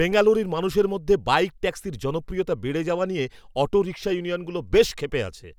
বেঙ্গালুরুর মানুষের মধ্যে বাইক ট্যাক্সির জনপ্রিয়তা বেড়ে যাওয়া নিয়ে অটো রিকশা ইউনিয়নগুলো বেশ ক্ষেপে আছে।